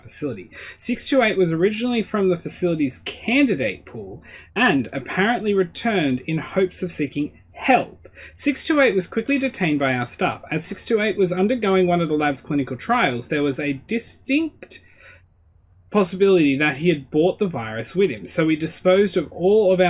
facility. 628 was originally from the facility's candidate pool and apparently returned in hopes of seeking help. 628 was quickly detained by our staff. As 628 was undergoing one of the lab's clinical trials, there was a distinct possibility that he had brought the virus with him, so we disposed of all of our